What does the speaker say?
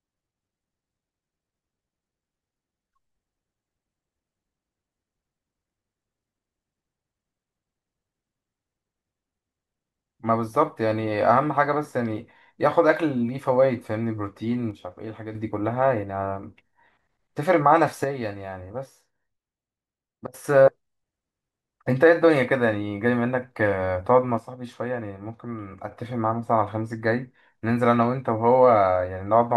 ما بالظبط يعني أهم حاجة بس يعني ياخد أكل ليه فوايد فاهمني بروتين مش عارف إيه الحاجات دي كلها يعني تفرق معاه نفسيا يعني بس بس انت ايه الدنيا كده يعني جاي منك آه، تقعد مع صاحبي شوية يعني ممكن اتفق معاه مثلا على الخميس الجاي ننزل انا وانت وهو يعني نقعد مع